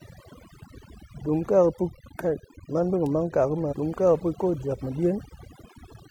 dum kaga̱ ga̱ pa̱ pe man ga̱ga̱ mang ka ga̱ ma dum ka ga̱ pa̱ jap ma̱ dien,